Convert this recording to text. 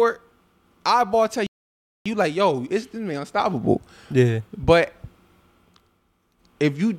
Eyeball tell you like, yo, it's this man unstoppable. Yeah. But if you